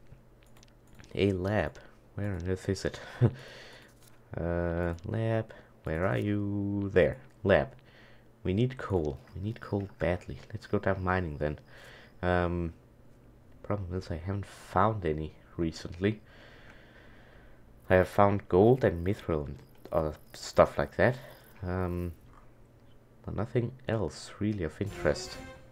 a lab. Where on earth is it? uh, lab. Where are you? There. Lab. We need coal. We need coal badly. Let's go down mining then. Um, problem is I haven't found any recently. I have found gold and mithril and stuff like that. Um, but nothing else really of interest.